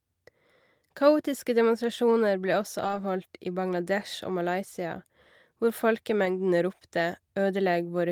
Kaotiske demonstrasjoner ble også avholdt i Bangladesh og Malaysia, hvor folkemengdene ropte «ødelegg våre